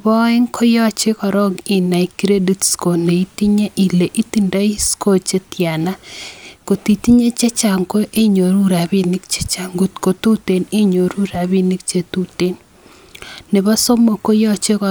oeng ko yoche korong inai credit score neitinye ile itindoi score netiana, kot itinye chechang ko inyoru rabinik chechang ing'ot ko tuten inai kile inyoru rabinik chetuten, nepo somok ko yoche